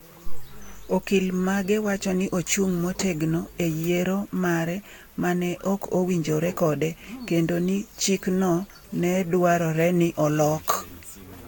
Okil mage wacho ni ochung’ motegno e yiero mare ma ne ok owinjore kode kendo ni chikno ne dwarore ni olok